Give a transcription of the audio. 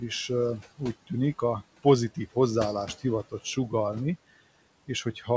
úgy tűnik, a pozitív hozzáállást hivatott sugalni, és hogyha